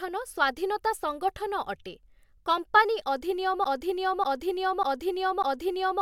ସ୍ୱାଧୀନତା ସଂଗଠନ ଅଟେ । କମ୍ପାନୀ ଅଧିନିୟମ